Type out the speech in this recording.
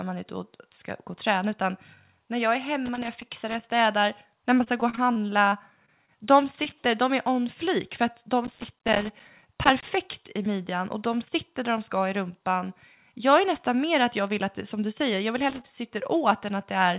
man är ute och ska gå och träna, utan när jag är hemma, när jag fixar, när jag städar, när man ska gå och handla. De sitter, de är on fleek för att de sitter perfekt i midjan och de sitter där de ska i rumpan. Jag är nästan mer att jag vill att, som du säger, jag vill hellre att det sitter åt än att det är